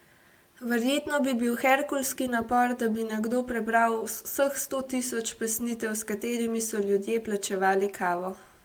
Verjetno bi bil herkulski napor, da bi nekdo prebral vseh sto tisoč pesnitev, s katerimi so ljudje plačevali kavo.